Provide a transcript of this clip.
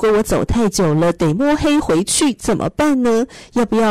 果我走太久了，得摸黑回去，怎么办呢？要不要